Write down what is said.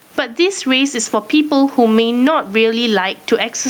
but this race is for people who may not really like to